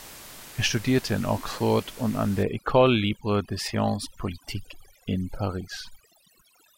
Er studierte in Oxford und an der "École libre des sciences politiques" in Paris.